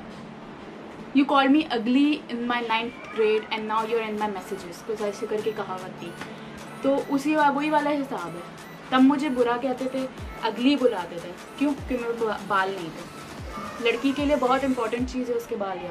you call me ugly in my ninth grade and now you're in my messages कुछ ऐसे करके कहावत थी तो उसी वही वाला हिसाब है तब मुझे बुरा कहते थे अगली बुलाते थे क्यों क्योंकि मेरे बाल नहीं थे लड़की के लिए बहुत इंपॉर्टेंट चीज़ है उसके बाल